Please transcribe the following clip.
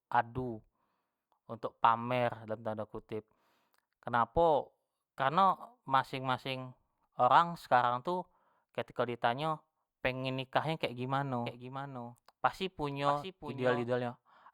adu untuk pamer dalam tanda kutip, kenapo? Kareno masing-masing orang sekarang tu ketiko ditanyo pengen nikah nyo yang kek gimano? Pasti punyo ideal-idealnyo,